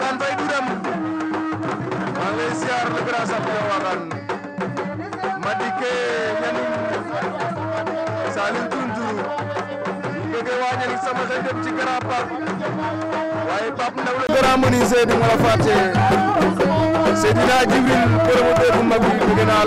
Diouroup ma xëy dem ci grand Pape waaye Pape Ndaw la grand menuisier di la fàtte Seydina Jibril promoteur bu mag bi bëgg naa